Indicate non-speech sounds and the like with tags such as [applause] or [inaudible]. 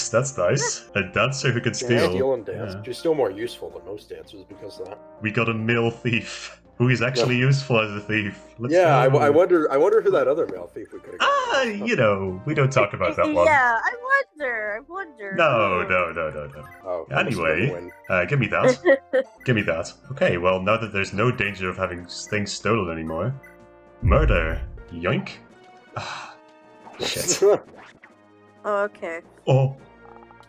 That's nice. A dancer who can steal. Yeah, steal and dance. Yeah. She's still more useful than most dancers because of that. We got a male thief who is actually yeah. useful as a thief. Let's yeah, I, I, wonder. I wonder who that other male thief would. Ah, uh, you know, we don't talk about that one. yeah, I wonder. I wonder. No, no, no, no, no. Oh, anyway, uh, give me that. [laughs] give me that. Okay. Well, now that there's no danger of having things stolen anymore, murder. Yoink. Ah, shit. oh, [laughs] okay. Oh.